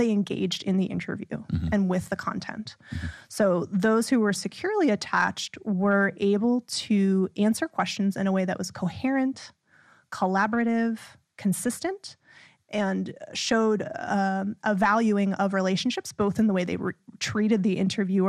they engaged in the interview mm-hmm. and with the content. Mm-hmm. So those who were securely attached were able to answer questions in a way that was coherent, collaborative, consistent, and showed um, a valuing of relationships, both in the way they re- treated the interviewer,